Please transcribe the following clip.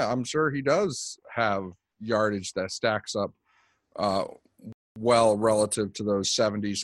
I'm sure he does have yardage that stacks up. Uh, well relative to those 70s